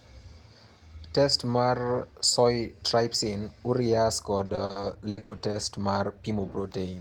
Test mar soy trypsin urease kod LECO test mar pimo protein.